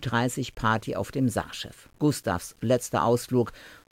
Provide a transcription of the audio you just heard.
Ü30-Party auf dem Saarchef. Gustavs letzter Ausflug, was